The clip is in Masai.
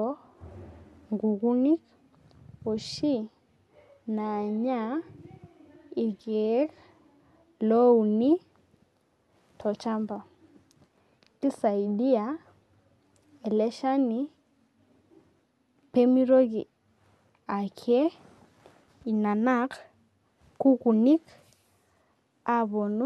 loo nkukuni oshi loonya irkeek louni to lchamba. Kei saidia ele shanj pemitoki ake inanak kukunik apuonu